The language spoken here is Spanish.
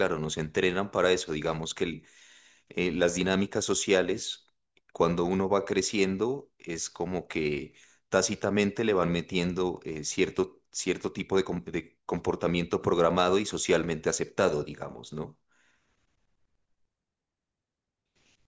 claro, nos entrenan para eso. Digamos que el- eh, las dinámicas sociales, cuando uno va creciendo, es como que tácitamente le van metiendo eh, cierto, cierto tipo de, com- de comportamiento programado y socialmente aceptado, digamos, ¿no?